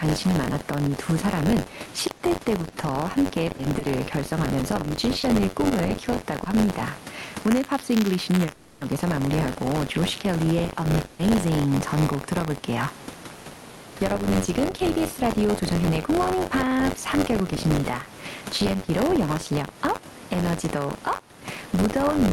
관심이 많았던 이 두 사람은 10대 때부터 함께 밴드를 결성하면서 뮤지션의 꿈을 키웠다고 합니다. 오늘 팝스 잉글리쉬는 여기서 마무리하고 조시 켈리의 Amazing 전곡 들어볼게요. 여러분은 지금 KBS 라디오 조정현의 굿모닝 팝스 함께하고 계십니다. GMP로 영어 실력 업, 에너지도 업, 무더운